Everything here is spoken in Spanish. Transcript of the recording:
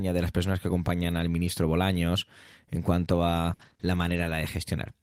de las personas que acompañan al ministro Bolaños en cuanto a la manera de gestionar.